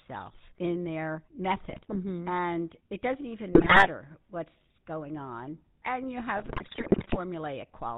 yourself in their method. Mm-hmm. And it doesn't even matter what's going on. And you have a certain formulaic quality